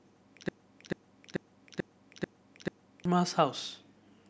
there Erma's house